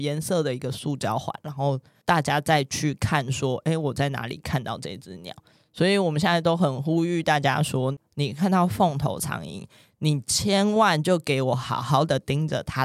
颜色的一个塑胶环，然后大家再去看说，哎，我在哪里看到这只鸟？所以我们现在都很呼吁大家说，你看到凤头苍蝇，你千万就给我好好的盯着它